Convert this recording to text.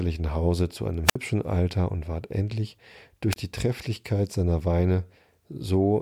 Hause zu einem hübschen Alter und ward endlich durch die Trefflichkeit seiner Weine so